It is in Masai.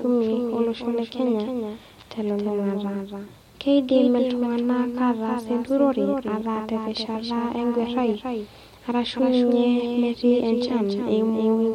uchumi olosho le Kenya telulung'ata. Keidim iltung'ana ataas enturore ata terishata enguarai arashu ninye emetii enchan eimu